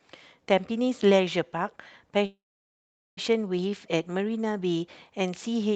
Tampines Leisure Park Passion Wave at Marina Bay and C